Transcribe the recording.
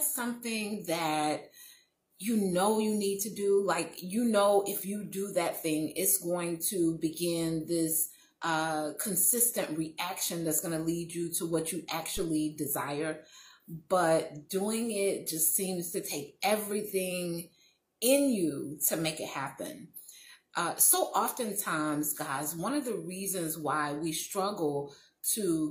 something that you know you need to do? Like, you know, if you do that thing, it's going to begin this uh, consistent reaction that's going to lead you to what you actually desire. But doing it just seems to take everything in you to make it happen. Uh, so oftentimes, guys, one of the reasons why we struggle to